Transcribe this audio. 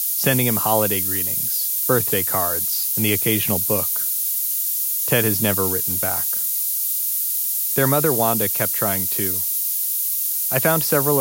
sending him holiday greetings, birthday cards, and the occasional book. Ted has never written back. Their mother, Wanda, kept trying too. I found several